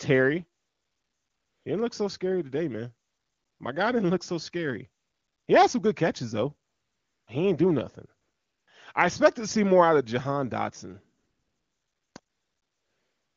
Terry. He didn't look so scary today, man. My guy didn't look so scary. He had some good catches, though. He ain't do nothing. I expected to see more out of Jahan Dotson.